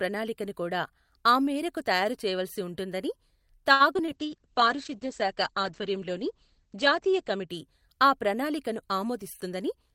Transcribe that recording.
ప్రణాళికను కూడా ఆ మేరకు తయారు చేయవలసి ఉంటుందని, తాగునీటి, పారిశుద్ధ్య శాఖ ఆధ్వర్యంలోని జాతీయ కమిటీ ఆ ప్రణాళికను ఆమోదిస్తుందని